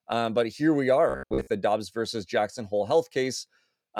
Um, but here we are with the Dobbs versus Jackson Hole health case.